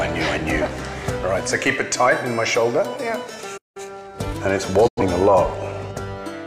knew, I knew. All right, so keep it tight in my shoulder. Yeah. And it's wobbling a lot.